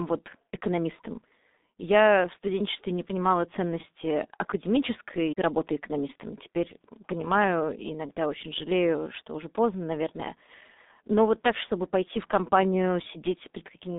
вот экономистом. Я в студенчестве не понимала ценности академической работы экономистом. Теперь понимаю иногда очень жалею, что уже поздно, наверное. Но вот так, чтобы пойти в компанию, сидеть перед какими-нибудь